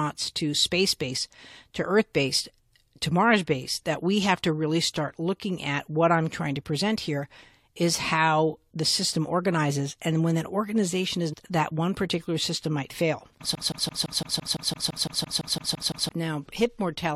to space based, to Earth based, to Mars based, that we have to really start looking at what I'm trying to present here is how the system organizes. And when that organization is that one particular system might fail. So, Now, hip mortality